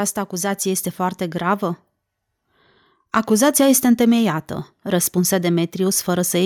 acuzație este foarte gravă? Acuzația este întemeiată, răspunse Demetrius fără să